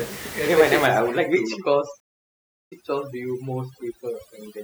the question is which chores which chores do you most prefer and the